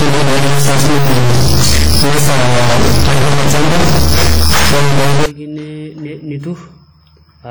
ore entoki ning'as aas naa ing'as aikarr olchamba, ore enkae toki niturr